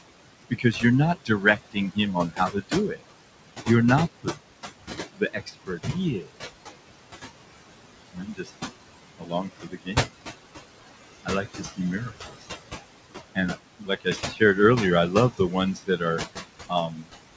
Because you're not directing him on how to do it. You're not the, the expert he is. And I'm just along for the game. I like to see miracles. And like I shared earlier, I love the ones that are um,